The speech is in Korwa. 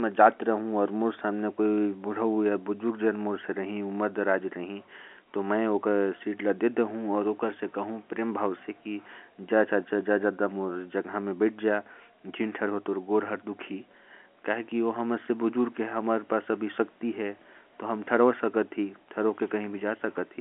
में कहीं जा रहा हूं और मेरे सामने कोई उम्रदराज व्यक्ति बैठा हो, तो मैं अपनी सीट उन्हें दे दूंगा और कहूंगा,"काका, बैठ जाइए, आपके पैरों में तकलीफ नहीं होगी?" कहूंगा कि वे हमसे बुजुर्ग हैं, इसलिए उन्हें ज्यादा तकलीफ हो सकती है, और मैं बार-बार